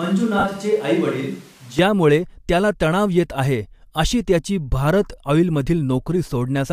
मंजुनाथचे आई वडील, ज्यामुळे त्याला तणाव येत आहे अशी त्याची भारत ऑईलमधील नोकरी सोडण्यासाठी